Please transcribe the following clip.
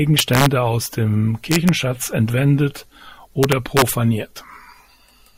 Gegenstände aus dem Kirchenschatz entwendet oder profaniert.